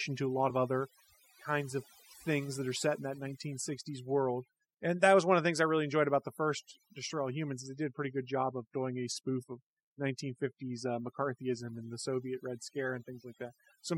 to a lot of other kinds of things that are set in that 1960s world. And that was one of the things I really enjoyed about the first Destroy All Humans is they did a pretty good job of doing a spoof of 1950s uh, McCarthyism and the Soviet Red Scare and things like that. So